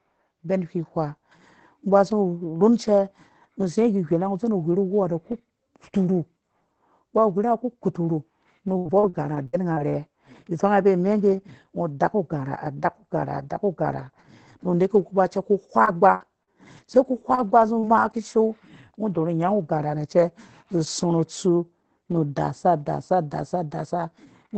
mɛn whi wha ngɔ ba zi rhum cɛ nu zi wiwurha nga ngɔ wendzen nu whirhu uwou haro ku kpurhu nu bɔr ugarhenga den nga rhɛ ivanga ba mɛ ngge ngɔ duka garhe ha duka garhe ha daku garhe nu neke uwoupa cɛ ku wha ugba sei k wha ugh cɛ zu maa kishoo ngɔ dɔrhu nyau garheha rhɛ cɛ zu surhu usu nu dasa dasa dasa dasa ngɔ